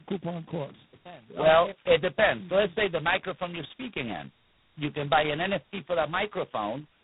coupon cost? Depends. Well, it depends. Let's mm-hmm. say the microphone you're speaking in. You can buy an NFT for the microphone